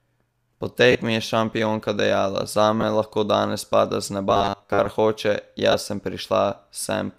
Po tekmi je šampionka dejala: "Zame lahko danes pada z neba, kar hoče, jaz sem prišla sem